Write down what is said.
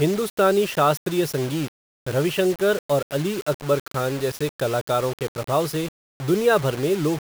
हिन्दुस्तानी शास्त्रीय संगीत रविशंकर और अली अकबर खान जैसे कलाकारों के प्रभाव से दुनिया भर में